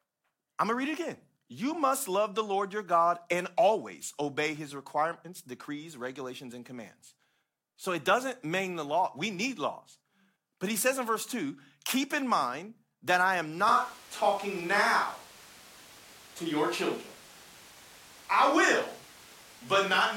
I'm going to read it again. You must love the Lord your God and always obey his requirements, decrees, regulations, and commands. So it doesn't mean the law. We need laws. But he says in verse 2 keep in mind that I am not talking now to your children. I will, but not